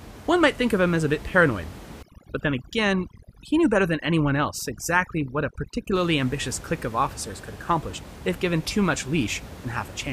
One might think of him as a bit paranoid, but then again, he knew better than anyone else exactly what a particularly ambitious clique of officers could accomplish if given too much leash and half a